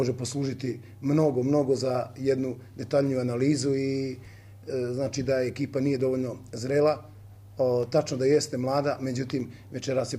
može poslužiti mnogo, mnogo za jednu detaljnju analizu i e, znači da ekipa nije dovoljno zrela, tačno da jeste mlada, međutim večera se